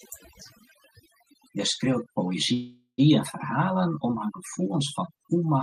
Hja skriuwt poëzy en ferhalen om har gefoelens fan ûnmacht